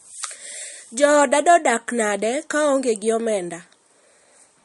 Jooda do dak nade ka aonge gii omenda?